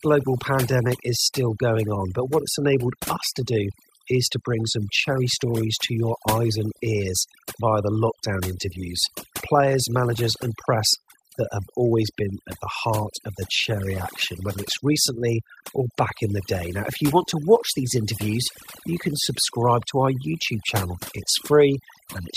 global pandemic is still going on, but what it's enabled us to do is to bring some cherry stories to your eyes and ears via the lockdown interviews. Players, managers, and press that have always been at the heart of the Cherry action, whether it's recently or back in the day. Now, if you want to watch these interviews, you can subscribe to our YouTube channel. It's free and it's